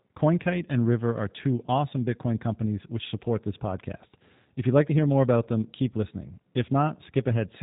CoinKite and River are two awesome Bitcoin companies which support this podcast. If you'd like to hear more about them, keep listening. If not, skip ahead